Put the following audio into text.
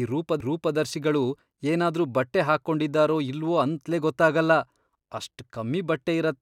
ರೂಪದರ್ಶಿಗಳು ಏನಾದ್ರೂ ಬಟ್ಟೆ ಹಾಕೊಂಡಿದಾರೋ ಇಲ್ವೋ ಅಂತ್ಲೇ ಗೊತ್ತಾಗಲ್ಲ.. ಅಷ್ಟ್ ಕಮ್ಮಿ ಬಟ್ಟೆ ಇರತ್ತೆ